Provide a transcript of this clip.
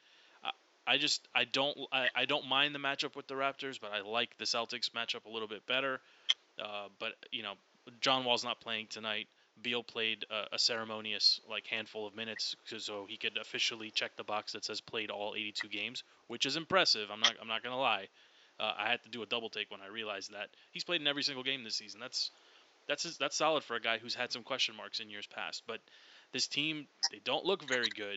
I just I don't I, I don't mind the matchup with the Raptors, but I like the Celtics matchup a little bit better. Uh, but you know, John Wall's not playing tonight. Beal played a, a ceremonious like handful of minutes so he could officially check the box that says played all 82 games, which is impressive. I'm not I'm not gonna lie. Uh, I had to do a double take when I realized that he's played in every single game this season. That's that's that's solid for a guy who's had some question marks in years past. But this team they don't look very good